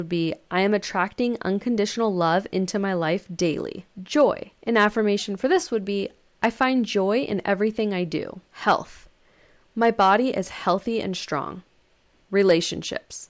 would be I am attracting unconditional love into my life daily. Joy. An affirmation for this would be I find joy in everything I do. Health. My body is healthy and strong. Relationships.